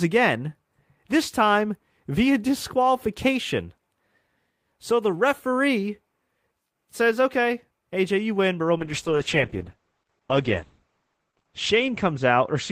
again, this time via disqualification. So the referee says, okay, AJ, you win, but Roman, you're still the champion. Again. Shane comes out, or excuse